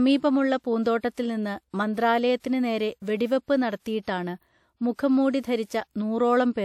സമീപമുള്ള പൂന്തോട്ടത്തിൽനിന്ന് മന്ത്രാലയത്തിന് നേരെ വെടിവെപ്പ് നടത്തിയിട്ടാണ് മുഖംമൂടി ധരിച്ച നൂറോളം